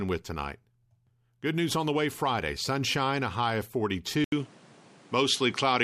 with tonight. Good news on the way Friday sunshine, a high of 42, mostly cloudy